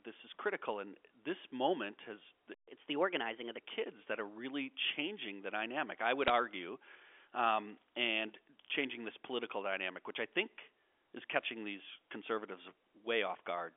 this is critical, and this moment has it's the organizing of the kids that are really changing the dynamic. I would argue, um, and changing this political dynamic, which I think is catching these conservatives way off guard.